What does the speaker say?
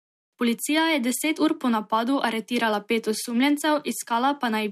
Policija je deset ur po napadu aretirala pet osumljencev, iskala pa naj